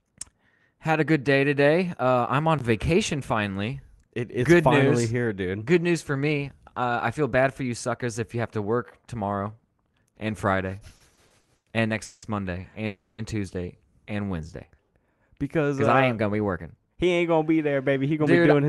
had a good day today. Uh, I'm on vacation finally. it's good finally news. here, dude. Good news for me. Uh, I feel bad for you suckers if you have to work tomorrow, and Friday, and next Monday, and Tuesday, and Wednesday. Because uh, I ain't gonna be working. He ain't gonna be there, baby. He gonna Dude, be doing